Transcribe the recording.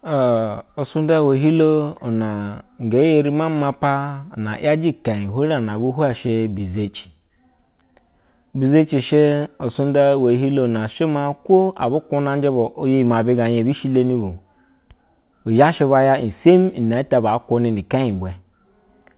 Ṉ lasumda we hilo una geevma mapa na yajɛ kenyi huri ana ve huleshe bizeci zecir shi usumda we hilo na shima klo abu kunajɛ iyi mabiga yan ebishilebu, bu zha she sem inete ba kwanuni ni kenyi bwe